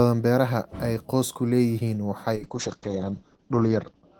badan beeraha ay qoysku leeyihiin waxay ku shaqeeyaan dhul yar.